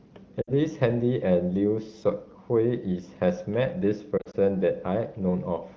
Ellice Handy and Lim Seok Hui is has met this person that I know of